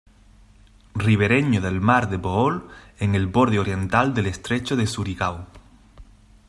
Ribereño del mar de Bohol en el borde oriental del estrecho de Surigao.